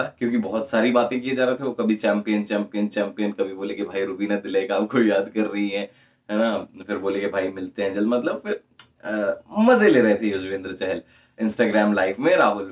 क्योंकि बहुत सारी बातें किए जा रहे थे वो कभी चैंपियन चैंपियन चैंपियन कभी बोले कि भाई रूबीना दिलेगा आपको याद कर रही है है ना फिर बोले कि भाई मिलते हैं जल्द मतलब फिर मजे ले रहे थे युजवेंद्र चहल इंस्टाग्राम लाइव में राहुल